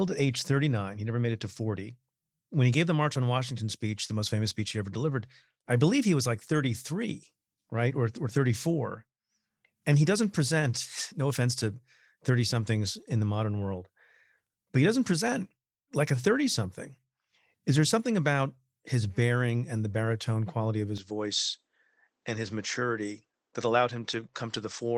at age 39. He never made it to 40 when he gave the March on Washington speech, the most famous speech he ever delivered, I believe he was like 33, right? Or, or 34. And he doesn't present, no offense to 30 somethings in the modern world, but he doesn't present like a 30 something. Is there something about his bearing and the baritone quality of his voice and his maturity that allowed him to come to the fore